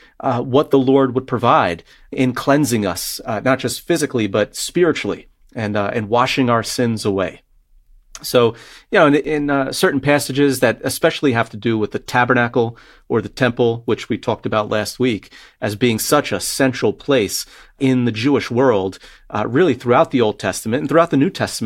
uh, what the Lord would provide in cleansing us, uh, not just physically but spiritually, and uh, and washing our sins away. So, you know, in, in uh, certain passages that especially have to do with the tabernacle or the temple, which we talked about last week, as being such a central place in the Jewish world, uh, really throughout the Old Testament and throughout the New Testament